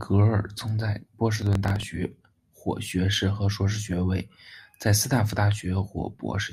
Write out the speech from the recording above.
戈尔曾在波士顿大学获学士和硕士学位，在斯坦福大学获博士